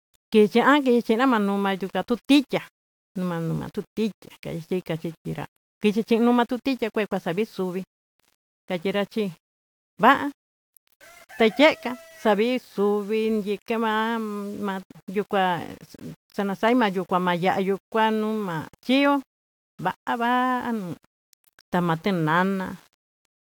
keyan chichenr amayuman yuu ngatutiya'á manuu matutiya key xhika xhiyenrá kixhi chinuma'a tutiyá kue kaxa'a mii xuvii kayenrá chí, ma'a teyeka xavii xuvinyí kema'a mayukuá tayaxaiya mayukua kua nuu ma'a chíno, va'a va'a nuu tama tenana